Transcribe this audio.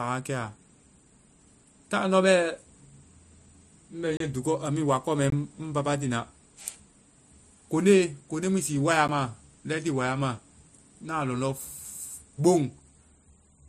faa wa kɛa. taai lɔŋdɔ bɛ, ŋ bɛ niiɛ dukɔ i mean wakɔ mɛ ŋ papa tiina. Koŋde, koŋde mui sii wire ma, lɛhtii wire ma, naa lɔŋdɔ boŋ.